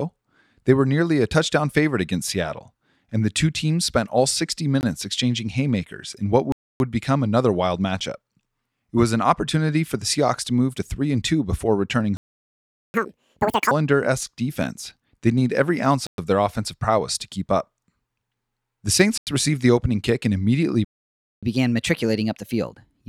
they were nearly a touchdown favorite against Seattle, and the two teams spent all 60 minutes exchanging haymakers in what would become another wild matchup. It was an opportunity for the Seahawks to move to 3 and 2 before returning home. But with their Collender esque defense, they need every ounce of their offensive prowess to keep up. The Saints received the opening kick and immediately began matriculating up the field,